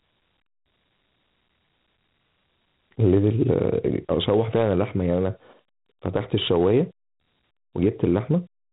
الليفل آه، اشوح فعلا اللحمه يعني انا فتحت الشوايه وجبت اللحمه